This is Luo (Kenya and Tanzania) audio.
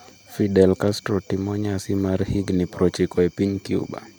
Fidel Castro timo nyasi mar higini prochiko e piny Cuba